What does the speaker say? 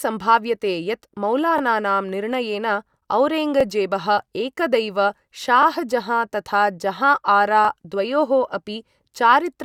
सम्भाव्यते यत्, मौलानानां निर्णयेन औरेङ्गजेबः एकदैव शाह् जहाँ तथा जहाँ आरा द्वयोः अपि चारित्रवधं